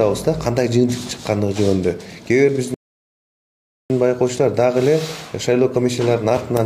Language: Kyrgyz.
жатабыз да кандай жыйынтык чыккандыгы жөнүндө кээ бир биздин байкоочулар дагы эле шайлоо комиссияларынын артынан